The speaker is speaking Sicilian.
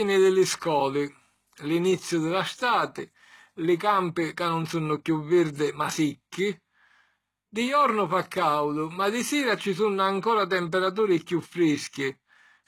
fini di li scoli, l'iniziu di la stati, li campi ca nun sunnu chiù virdi ma sicchi; di jornu fa càudu ma di sira ci sunnu ancora temperaturi chiù frischi.